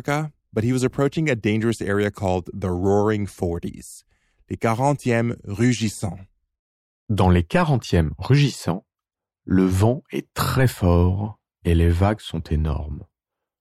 Africa, but he was approaching a dangerous area called the Roaring Forties, les Quarantièmes Rugissants. Dans les Quarantièmes Rugissants, le vent est très fort et les vagues sont énormes.